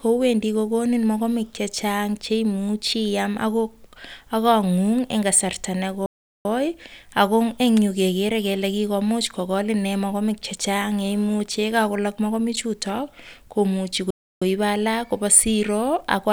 kowendi kokonin mokomik chechang' cheimuchi iyam ak kong'ung eng' kasarta negoi ako eng' yu kekere kele kikomuuch kokol inee mokomik chechang' ye imuuchi yekakolok mokomichuto komuchi koib alak koba siro ako